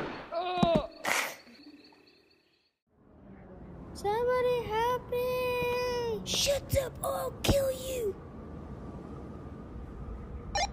Oh! Somebody help me! Shut up or I'll kill you!